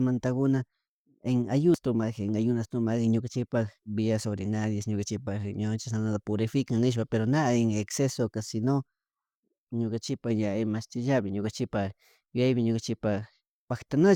tutamantakuna en ayunas tomak en ayunas tomak ñukanchikpak vias urinarias ñukanchipak riñones chashanlalta prurifican nishpa pero na en ecesesoka si no ñukanchipak ña imashtillapi ñukanchipak yuyayapi paktanllapi